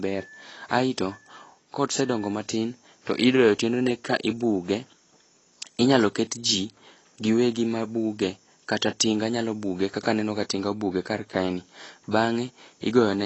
maber. Aito, kosedongo matin, to idoyo tiendene to ibuge. Inyalo ket jii giwegi mabuge, kata tinga nyalo buge kaka aneno ka tinga obuge kar ka ni. Bang'e, igoyo ne